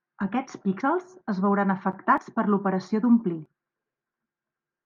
Aquests píxels es veuran afectats per l'operació d'omplir.